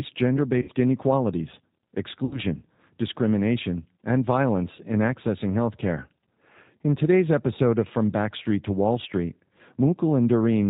gender based inequalities, exclusion, discrimination, and violence in accessing healthcare. In today's episode of From Backstreet to Wall Street, Mukul and Durreen